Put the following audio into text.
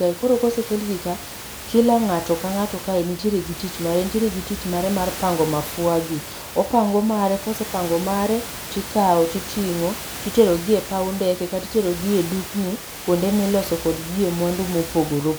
kae. Koro ka osekelgi ka, kila ngáto ka ngáto ka nitiere gi tich mare, nitiere gi tich mare mar pango mafuagi. Opango mare, kosepango mare tikawo, titingó, titerogi e pau ndeke, kata iterogi e dukni, kuonde miloso kodgi mwandu mopogore